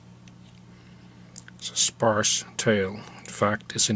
It's a sparse tail. In fact, this